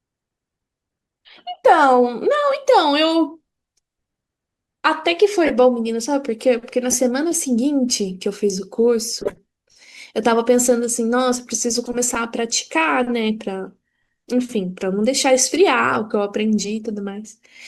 Então, não, então, eu até que foi bom, menina, sabe por quê? Porque na semana seguinte que eu fiz o curso, eu tava pensando assim, nossa, eu preciso começar a praticar, né? Pra, enfim, pra não deixar esfriar o que eu aprendi e tudo mais.